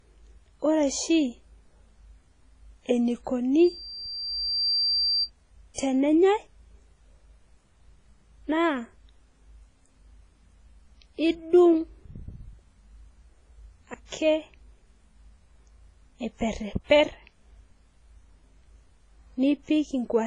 ore oshi. enikoni, tenenyae naa idungu ake, aiperiper. nipik